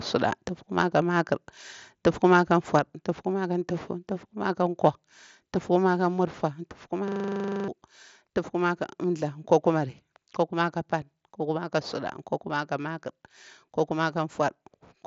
suɗa, tufkumari ka maƙar, tufkumari ka nfur, tufkumar ka tufu, tufkumar ka nkwah, tufkumar ka nmurfa, tufkumar tufkumar ka umthla, nkwakumari nkwakumar ka pal, nkwalulma ka suda, nkwakumar ka makar, nkwakumarka nfur,